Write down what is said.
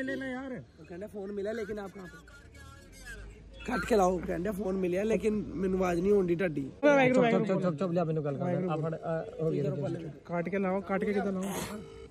लेना यार तो कहना फोन मिला लेकिन आप कहाँ पे ਕੱਟ ਕੇ ਲਾਓ ਕਹਿੰਦੇ ਫੋਨ ਮਿਲਿਆ ਲੇਕਿਨ ਮੈਨੂੰ ਆਵਾਜ਼ ਨਹੀਂ ਆਉਂਦੀ ਟੱਡੀ ਚੁੱਪ ਚੁੱਪ ਚੁੱਪ ਚੁੱਪ ਲਿਆ ਮੈਨੂੰ